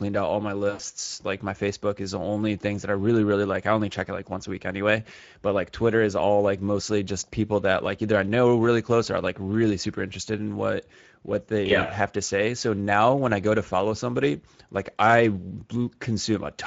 cleaned out all my lists. Like my Facebook is the only things that I really really like. I only check it like once a week anyway. But like Twitter is all like mostly just people that like either I know really close or like really super interested in what what they yeah. have to say. So now when I go to follow somebody, like I consume a